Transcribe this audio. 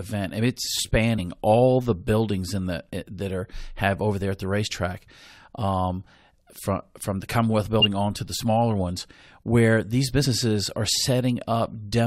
event, and it's spanning all the buildings in the eh, that are have over there at the racetrack, um, from from the Commonwealth Building on to the smaller ones where these businesses are setting up